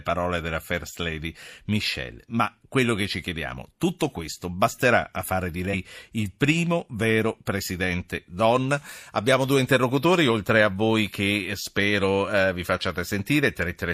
parole della First Lady Michelle. Ma quello che ci chiediamo. Tutto questo basterà a fare di lei il primo vero presidente donna. Abbiamo due interlocutori, oltre a voi che spero eh, vi facciate sentire,